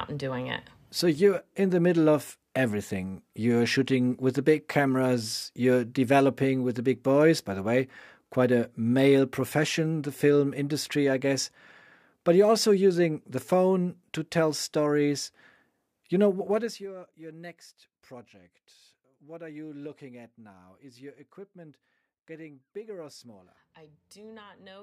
out and doing it. So you're in the middle of everything. You're shooting with the big cameras, you're developing with the big boys, by the way, quite a male profession, the film industry, I guess. But you're also using the phone to tell stories you know what is your your next project what are you looking at now is your equipment getting bigger or smaller i do not know